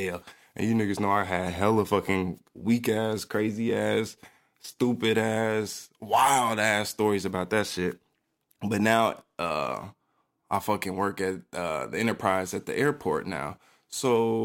jail, and you niggas know I had hella fucking weak ass, crazy ass, stupid ass, wild ass stories about that shit. But now, uh, I fucking work at uh, the enterprise at the airport now. So